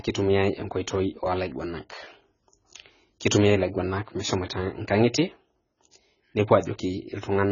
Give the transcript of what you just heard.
kitumiyiai enkoitoi olaiguanak kitumiyai ilainguanak meshomoita inkangitie nepuo ajoki iltungana